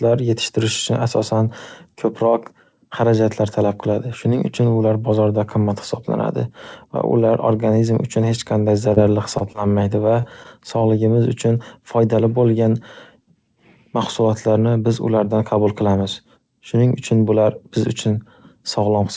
yetishtirish uchun asosan koʻproq xarajatlar talab qiladi, shuning uchun ular bozorda qimmat hisoblanadi va ular organizm uchun hech qanday zararli hisoblanmaydi va sog'ligimiz uchun foydali boʻlgan mahsulotlarni biz ulardan qabul qilamiz, shuning uchun bular biz uchun sog'lom